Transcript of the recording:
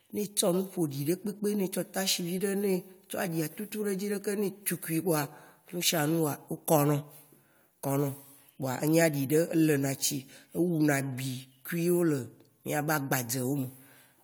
Ne etsɔ nu ƒoɖi ɖekpekpe ne etsɔ tache viɖe ne etsɔ aɖia tsutsu ɖe ke ɖe dzi ne etsuikui kpoa ŋushiaŋua wo kɔ nɔ kpoa enye aɖi ɖe elena tsi. ewuna abikuiwo le mia be agbadze wo me